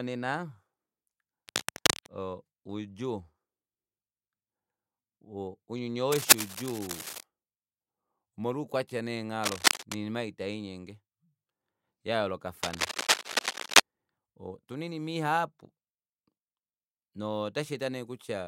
wonena oudjuu mounyuni ou eshi undjuu omolwo ukwatya neenghalo noinima ei tailiinyenge yayoolokafana otuna oinima ihapu notasheeta nee kutya